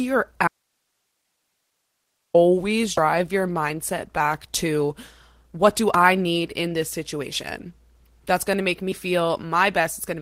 your always drive your mindset back to what do I need in this situation? that's going to make me feel my best. It's going to